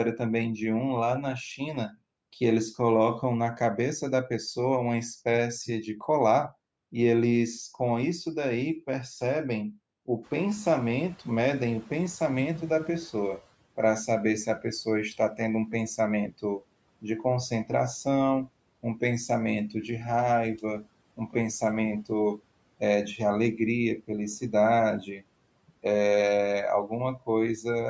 também de um lá na China, que eles colocam na cabeça da pessoa uma espécie de colar, e eles com isso daí percebem o pensamento, medem o pensamento da pessoa, para saber se a pessoa está tendo um pensamento de concentração um pensamento de raiva, um pensamento eh, de alegria, felicidade, eh, alguma coisa